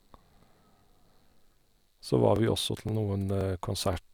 Så var vi også til noen konserter.